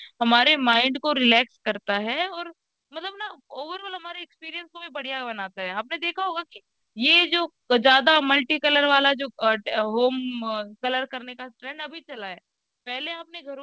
हमारे माइंड को रिलैक्स करता है और मतलब ना ओवरऑल हमारे एक्सपीरियंस को भी बढ़िया बनाता है आपने देखा होगा कि ये जो ज्यादा मल्टी कलर वाला जो होम कलर करने का ट्रेंड अभी चला है पहले आपने घरों